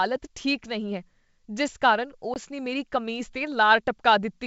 ਹਾਲਤ ਠੀਕ ਨਹੀਂ ਹੈ ਜਿਸ ਕਾਰਨ ਉਸ ਨੇ ਮੇਰੀ ਕਮੀਜ਼ ਦੇ ਲਾਰ ਟਪਕਾ ਦਿੱਤੀ।